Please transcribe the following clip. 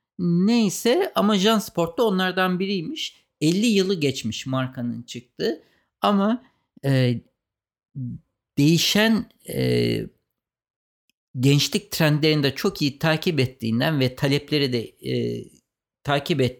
Neyse ama Jansport'ta onlardan biriymiş. 50 yılı geçmiş markanın çıktı. Ama e, değişen e, gençlik trendlerini de çok iyi takip ettiğinden ve talepleri de e, takip